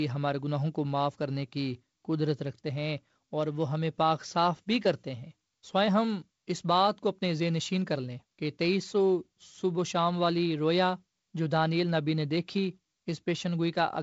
ہمارے گناہوں کو معاف کرنے کی قدرت رکھتے ہیں اور وہ ہمیں پاک صاف بھی کرتے ہیں سوائے ہم اس بات کو اپنے زیر نشین کر لیں کہ تیئیس سو صبح و شام والی رویا جو دانیل نبی نے دیکھی اس پیشن گوئی کا